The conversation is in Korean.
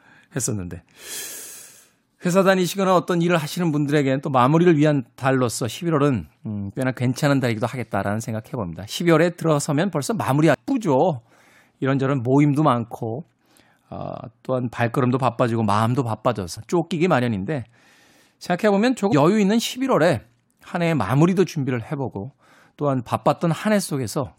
했었는데. 회사 다니시거나 어떤 일을 하시는 분들에게는 또 마무리를 위한 달로서 11월은 음, 꽤나 괜찮은 달이기도 하겠다라는 생각해 봅니다. 12월에 들어서면 벌써 마무리하기 바쁘죠. 이런저런 모임도 많고 어, 또한 발걸음도 바빠지고 마음도 바빠져서 쫓기기 마련인데 생각해 보면 조금 여유 있는 11월에 한 해의 마무리도 준비를 해보고 또한 바빴던 한 해 속에서